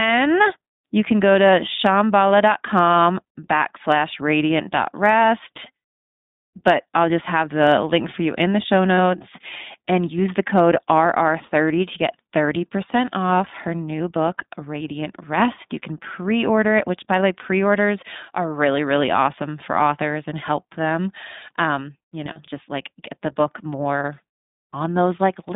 you can go to shambhala.com backslash radiant rest, But I'll just have the link for you in the show notes and use the code RR30 to get 30% off her new book, Radiant Rest. You can pre order it, which, by the way, pre orders are really, really awesome for authors and help them, um, you know, just like get the book more on those like